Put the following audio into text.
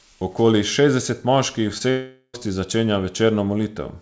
Okoli šestdeset moških vseh starosti začenja večerno molitev.